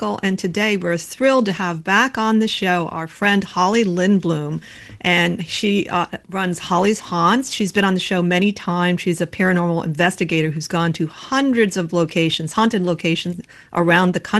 And today we're thrilled to have back on the show our friend Holly Lindblom. And she uh, runs Holly's Haunts. She's been on the show many times. She's a paranormal investigator who's gone to hundreds of locations, haunted locations around the